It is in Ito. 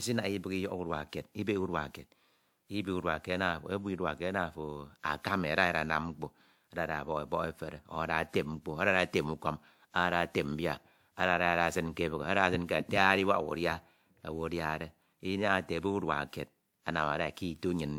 isinaho Ibihi Iyọho udua kied, urua kied, Ibe urua kied ana ofo akama e ada e ada anam mkpo ada ada ọbọk efore etem mkpo, ada ada e etem ukam ada etem bia, ada e ada esin ke ebihe, ada esin katu ediwak udia owu adiade, Inaha ete ebe urua kied anam ada e ke itu nnyin